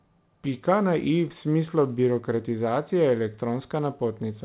Pika na i v smislu birokratizacije je elektronska napotnica.